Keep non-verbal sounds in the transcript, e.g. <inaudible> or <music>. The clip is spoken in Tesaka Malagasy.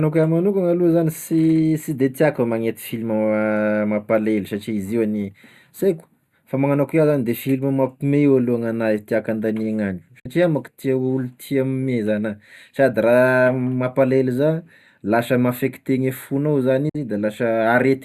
akoa amign'anaovako aloha zany, sy- sy de tiàko e magnenty filma <hesitation> mampalahelo, satria izy io anie s'aiko, fa magnano akoa iah zany de filma mampiome io aloha gn'agnahy e tiàko andagniagn'andro satria iah manko tia olo- tia miome zagn'ah sady raha mampalahelo za, lasa mi-affecte gne fognao zany izy da arety